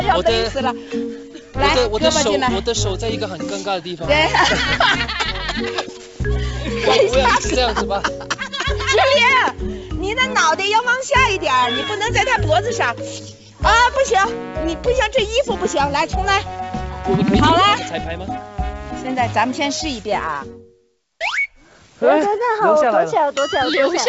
来，我的手，我的手在一个很尴尬的地方。对，哈哈哈是这样子吧，志林，你的脑袋要往下一点，你不能在他脖子上。啊，不行，你不行，这衣服不行，来，重来。好了，彩排吗？现在咱们先试一遍啊。留下来，留